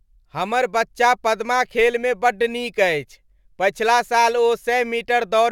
हमर बच्चा पद्मा खेलमे बड्ड नीक अछि। पछिला साल ओ सए मीटर